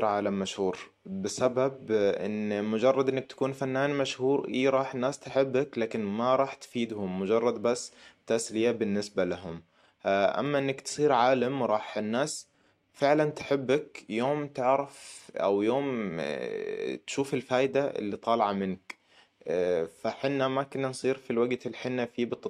عالم مشهور. بسبب إن مجرد إنك تكون فنان مشهور إي رح الناس تحبك لكن ما راح تفيدهم مجرد بس تسلية بالنسبة لهم. أما إنك تصير عالم راح الناس فعلاً تحبك يوم تعرف أو يوم تشوف الفايدة اللي طالعة منك. فحنا ما كنا نصير في الوقت اللي حنا فيه